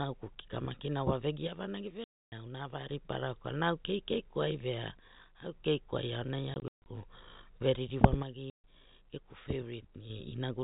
nauku kika makina wa vegia vanagi veaina auna ava ripa rao kwalanaau keikei kuai vea au kei kuai aonai augeku verirwa magi geku feivret ne inaguluna